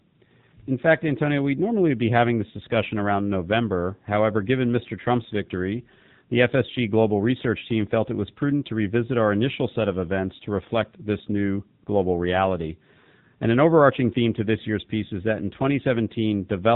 In fact, Antonio, we'd normally be having this discussion around November. However, given Mr. Trump's victory, the FSG Global Research Team felt it was prudent to revisit our initial set of events to reflect this new global reality. And an overarching theme to this year's piece is that in 2017, developed